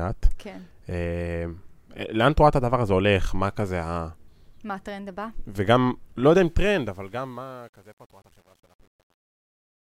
מעט. כן. אה, לאן את רואה את הדבר הזה הולך? מה כזה ה... מה הטרנד הבא? וגם, לא יודע אם טרנד, אבל גם מה, כזה איפה את רואה את החברה שלך מתפתחת? זה